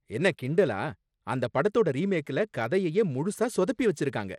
என்ன கிண்டலா? அந்தப் படத்தோட ரீமேக்ல கதையையே முழுசா சொதப்பி வச்சிருக்காங்க.